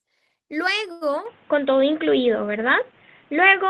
luego con todo incluido, ¿verdad? Luego